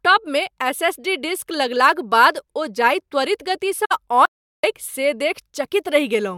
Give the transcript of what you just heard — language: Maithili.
लैपटॉपमे एस.एस.डी. डिस्क लगलाक बाद ओ जाहि त्वरित गतिसँ भेलैक से देखि चकित रहि गेलहुँ।